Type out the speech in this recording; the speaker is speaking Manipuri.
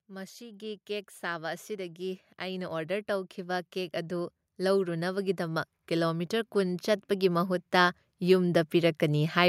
ꯃꯁꯤꯒꯤ ꯀꯦꯛ ꯁꯥꯕ ꯑꯁꯤꯗꯒꯤ ꯑꯩꯅ ꯑꯣꯔꯗꯔ ꯇꯧꯈꯤꯕ ꯀꯦꯛ ꯑꯗꯨ ꯂꯧꯔꯨꯅꯕꯒꯤꯗꯃꯛ ꯀꯤꯂꯣꯃꯤꯇꯔ ꯀꯨꯟ ꯆꯠꯄꯒꯤ ꯃꯍꯨꯠꯇ ꯌꯨꯝꯗ ꯄꯤꯔꯛꯀꯅꯤ